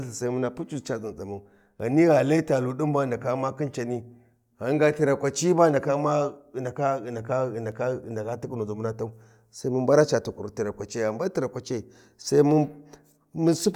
sai muna putsu zi ca tsantsamau, Ghani gha ki ta ludin bag hu ndaka umma khin cani ghan ga ndaka umma khin cani ghan ga tirakwaciyi ba ghu ndaka tichinuzi mun tau sai mu mbara ca tirakwaciyi gha mbar tirakwaciyai sai mun sipuzi